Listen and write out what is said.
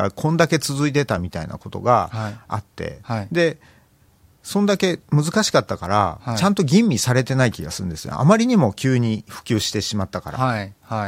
がこんだけ続いてたみたいなことがあって、はいはい、でそんだけ難しかったから、ちゃんと吟味されてない気がするんですよあまりにも急に普及してしまったから。はいは